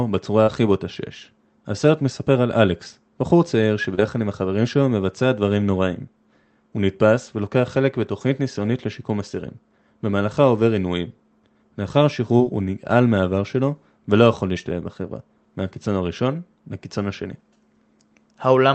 בצורה הכי בוטה שיש. הסרט מספר על אלכס, בחור צעיר שביחד עם החברים שלו מבצע דברים נוראים. הוא נתפס ולוקח חלק בתוכנית ניסיונית לשיקום אסירים. במהלכה עובר עינויים, לאחר השחרור הוא נגעל מהעבר שלו ולא יכול להשתלב בחברה, מהקיצון הראשון לקיצון השני. העולם